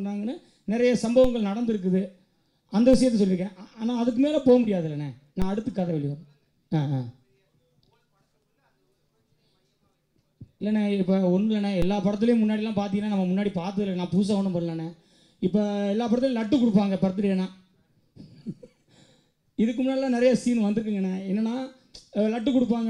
பண்ணாங்கன்னு நிறைய சம்பவங்கள் நடந்திருக்குது அந்த விஷயத்த சொல்லியிருக்கேன் ஆனால் அதுக்கு மேலே போக முடியாதுல்லண்ணே நான் அடுத்து கதை வெளியே ஆ ஆ இல்லைண்ணே இப்போ ஒன்றும் இல்லைண்ணே எல்லா படத்துலையும் முன்னாடிலாம் பார்த்தீங்கன்னா நம்ம முன்னாடி பார்த்ததில்லை நான் புதுசாக ஒன்றும் பண்ணலண்ணே இப்போ எல்லா படத்துலையும் லட்டு கொடுப்பாங்க பர்த்டேனா இதுக்கு முன்னாடிலாம் நிறைய சீன் வந்திருக்குங்கண்ணே என்னென்னா லட்டு கொடுப்பாங்க